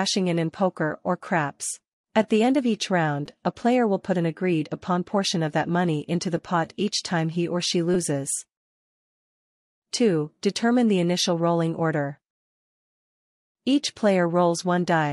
cashing in in poker or craps. At the end of each round, a player will put an agreed upon portion of that money into the pot each time he or she loses. 2. Determine the initial rolling order. Each player rolls one die,